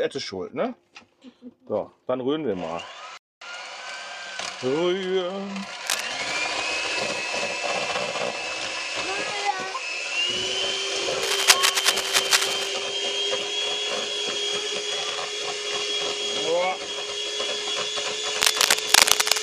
Ette schuld, ne? So, dann rühren wir mal. Rühren.